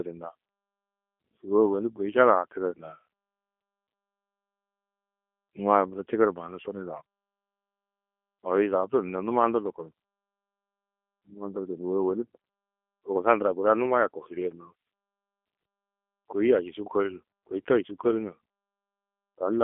nani, sûgoi ôwonni kôi yala-ã tigiri nani, ma gudi tigiri mannu suru yidanú, odu zabtudunu ni numa ndur lukaru, numa ndur du sûgoi ôwonni, horkusa ndura guda numaa kohudurie no, kôi a yusu kôrunu kôi to yusu kôrunu, tani